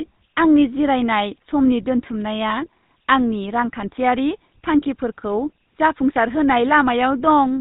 आंनि जिरायनाय समनि दोनथुमनाया आंनि रांखान्थियारि थांखिफोरखौ जाफुंसारहोनाय लामायाव दं।